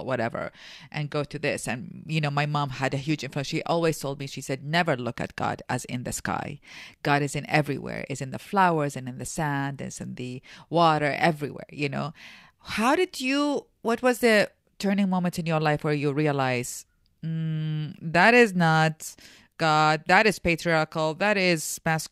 or whatever, and go to this. And you know, my mom had a huge influence. She always told me, she said, "Never look at God as in the sky. God is in everywhere. Is in the flowers and in the sand, is in the water, everywhere." You know, how did you? What was the turning moments in your life where you realize mm, that is not God, that is patriarchal, that is